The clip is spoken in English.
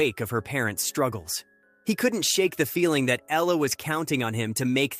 wake of her parents' struggles. He couldn't shake the feeling that Ella was counting on him to make